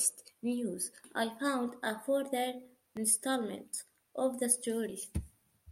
news I found a further instalment of the story.